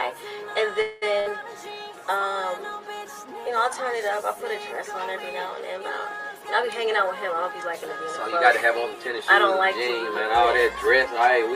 and then, um, you know, I'll turn it up. I'll put a dress on every now and then. I'll, I'll be hanging out with him. I don't be like, So you got to have on the tennis shoes, I don't like jeans, man, all that dress. All right, we